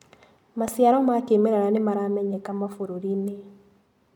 Maciaro ma kĩmerera nĩmaramenyeka mabũrũrinĩ.